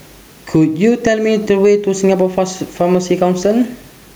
Could YOU Tell Me The Way to Singapore Pharmacy Council